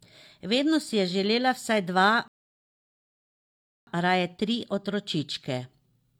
Vedno si je želela vsaj dva, raje tri otročičke.